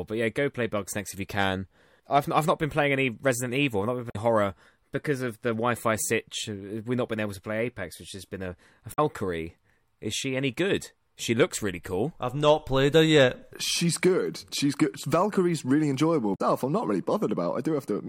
but yeah, go play Bugsnax if you can. I've not, I've not been playing any Resident Evil. I've not been horror because of the Wi-Fi sitch. We've not been able to play Apex, which has been a, a Valkyrie? Is she any good? She looks really cool. I've not played her yet. She's good. She's good. Valkyrie's really enjoyable, itself, I'm not really bothered about. I do have to